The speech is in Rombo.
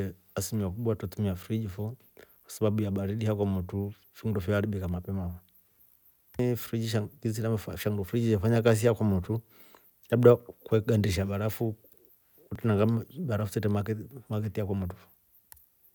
asilimia kubwa twetumia friji fo kwasababu baridi ha kwamotru finndo fya haribika mapema fo, shandu friji le fanya kasi ha kwamotru labda igandisha barafu na barafu stre maketi maketi ha kwamotru fo.